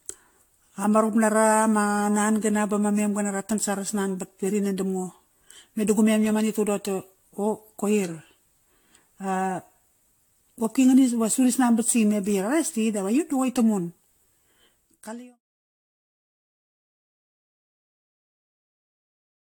ama ruqup nara ama nan-gana bama mem-gana ra tan sara snanbat veri nan damngo. Meda gu mem iom ani tuqum doqote io, koir. qopki ngani, vas uri snanbat saqi. Me ba yi rares ti i dap aiyum di qoitam un. Kala iom bat ka, aingo ga anga. Yo ba me memar